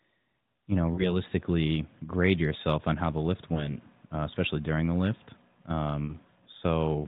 you know, realistically grade yourself on how the lift went, uh, especially during the lift. Um, so,